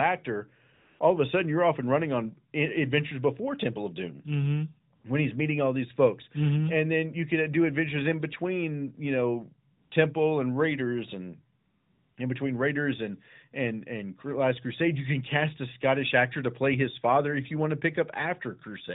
actor, all of a sudden you're off and running on adventures before Temple of Doom. Mm-hmm. When he's meeting all these folks, mm-hmm. and then you could do adventures in between, you know, Temple and Raiders and in between Raiders and and and Last Crusade, you can cast a Scottish actor to play his father if you want to pick up after Crusade.